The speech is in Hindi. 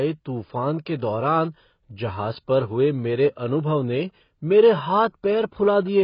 आए तूफान के दौरान जहाज़ पर हुए मेरे अनुभव ने मेरे हाथ पैर फुला दिए